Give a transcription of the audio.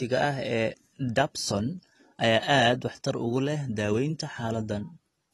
ah ee dapsone ayaa aad waxtar ugu leh daawaynta xaaladan.